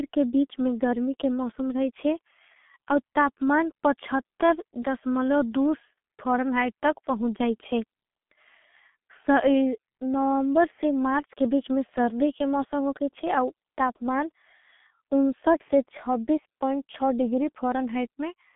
के बीच में गर्मी के मौसम रही। छे आओ तापमान फ़रन हाइट तक पहुँच जाई छे नौवंबर से। मार्च के बीच में सरदी के मौसम हो गयी छे आओ तापमान। फ़रन हाइट में